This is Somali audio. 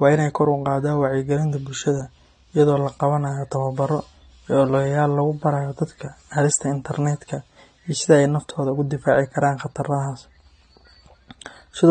waa inay kor u qaaddaa wacyigelinta bulshada iyadoo la qabanayo tababbarro iyo ololayaal lagu barayo dadka halista internetka iyo sida ay naftooda uga difaaci karaan khatarahaas. Sidoo